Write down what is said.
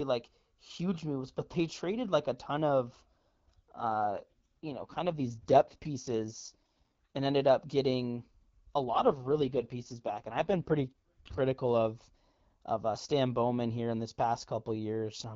mm-hmm. like huge moves, but they traded like a ton of, uh, you know, kind of these depth pieces, and ended up getting a lot of really good pieces back. And I've been pretty critical of of uh, Stan Bowman here in this past couple years. I'm